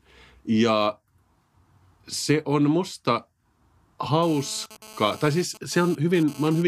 Ja se on musta hauska, tai siis se on hyvin, mä oon hyvin